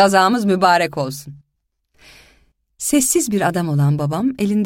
gazamız mübarek olsun. Sessiz bir adam olan babam,